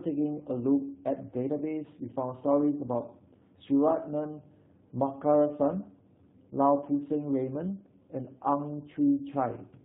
taking a look at the database we found stories about Suratman Markasan Lau Poo Seng Raymond and Ang Chwee Chai